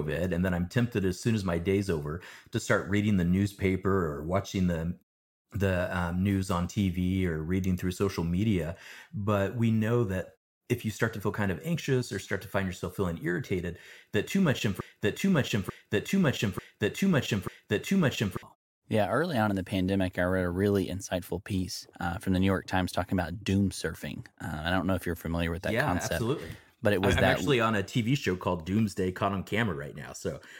COVID, and then I'm tempted as soon as my day's over to start reading the newspaper or watching the the um, news on TV or reading through social media. But we know that if you start to feel kind of anxious or start to find yourself feeling irritated, that too much information while. Yeah, early on in the pandemic, I read a really insightful piece uh, from the New York Times talking about doom surfing. Uh, I don't know if you're familiar with that yeah, concept. absolutely. But it was I'm that... actually on a TV show called Doomsday, caught on camera right now, so